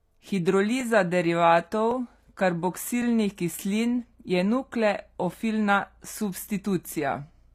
Hidroliza derivatov karboksilnih kislin je nukleofilna substitucija.